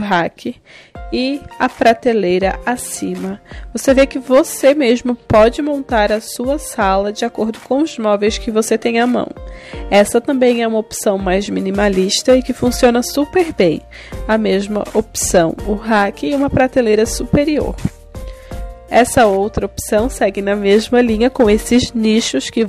hack e a prateleira acima. Você vê que você mesmo pode montar a sua sala de acordo com os móveis que você tem à mão. Essa também é uma opção mais minimalista e que funciona super bem. A mesma opção, o rack e uma prateleira superior. Essa outra opção segue na mesma linha com esses nichos que